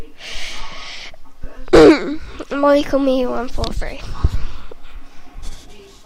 Molly called me 143.